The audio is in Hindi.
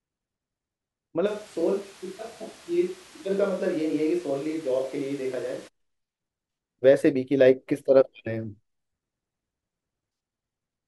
मतलब सोल ये फ्यूचर का मतलब ये नहीं है कि सोनली जॉब के लिए ही देखा जाए वैसे भी कि लाइक किस तरफ जाना है